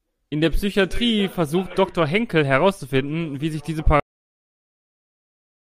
In der Psychatrie versucht Doktor Henkel herauszufinden, wie sich diese Paranoia